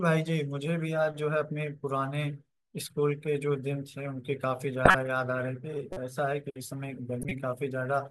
भाई जी मुझे भी आज जो है अपने पुराने स्कूल के जो दिन थे उनके काफी ज्यादा याद आ रहे थे ऐसा है कि इस समय गर्मी काफी ज्यादा